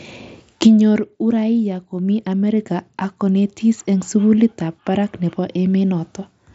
Kinyoor uraia komii Amerika ak konetis eng sugulit ab barak nebo emenoto